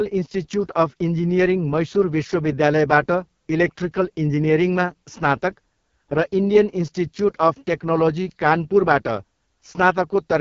institute of Engineering, Mysore विश्वविद्यालयबाट electrical इन्जिनियरिङमा स्नातक र इन्डियन इन्स्टिच्युट अफ टेक्नोलोजी कानपुरबाट स्नातकोत्तर